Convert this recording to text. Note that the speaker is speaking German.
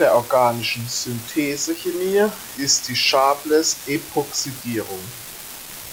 der organischen Synthesechemie ist die Sharpless-Epoxidierung.